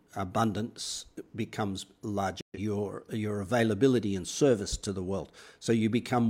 abundance becomes larger. Your your availability and service to the world, so you become,